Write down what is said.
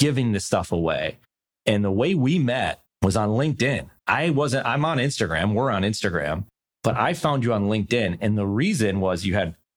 giving this stuff away. And the way we met was on LinkedIn. I wasn't, I'm on Instagram. We're on Instagram, but I found you on LinkedIn. And the reason was you had